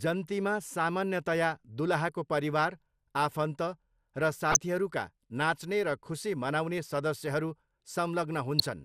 जन्तीमा सामान्यतया दुलहाको परिवार, आफन्त र साथीहरूका नाच्ने र खुसी मनाउने सदस्यहरू संलग्न हुन्छन्।